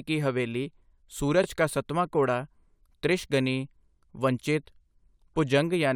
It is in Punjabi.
ਕੀ ਹਵੇਲੀ, ਸੂਰਜ ਕਾ ਸੱਤਵਾਂ ਘੋੜਾ, ਤ੍ਰਿਸ਼ਗਨੀ, ਵੰਚਿਤ, ਭੁਜੰਗਯਾਨਾ